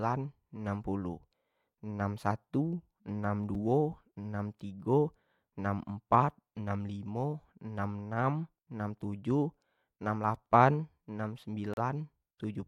enam puluh, enam satu, enam duo, enam tigo, enam empat, enam limo, enam enam, enam tujuh, enam lapan, enam sembilan, tujuh